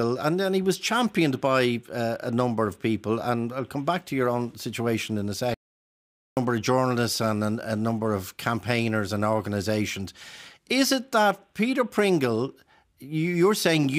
and then he was championed by uh, a number of people, and I'll come back to your own situation in a sec, number of journalists and, a number of campaigners and organisations. Is it that Peter Pringle, you're saying,